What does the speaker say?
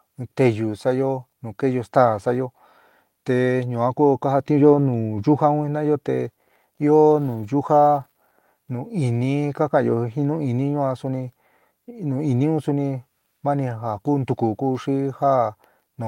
téyu sa'ayo nu keéyo stá sa'ayo te ñuan ku kajatiunyo nu yuja un jinayo te ɨó nuyuja nu'ini ka ka'anyo jin nu'ini yua suni nuini un suni mani ja kú ntuku kú xi ja